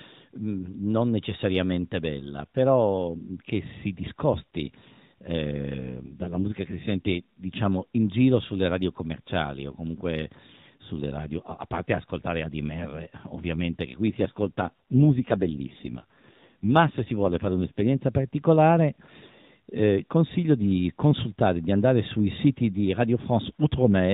mm, non necessariamente bella, però che si discosti eh, dalla musica che si sente, diciamo, in giro sulle radio commerciali o comunque sulle radio, a parte ascoltare ADMR, ovviamente, che qui si ascolta musica bellissima ma se si vuole fare un'esperienza particolare eh, consiglio di consultare, di andare sui siti di Radio France Outre-mer,